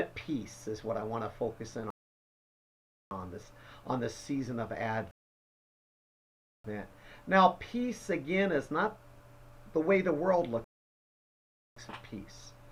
But peace is what I want to focus in on this on this season of Advent. Now, peace again is not the way the world looks at peace.